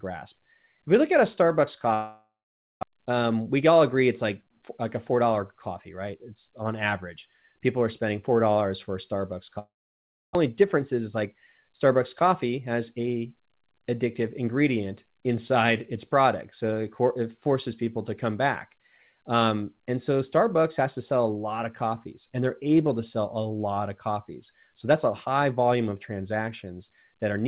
grasp. If we look at a Starbucks coffee, um, we all agree it's like like a four dollar coffee, right? It's on average people are spending four dollars for a Starbucks only difference is, is like Starbucks coffee has a addictive ingredient inside its product, so it, it forces people to come back. Um, and so Starbucks has to sell a lot of coffees, and they're able to sell a lot of coffees. So that's a high volume of transactions that are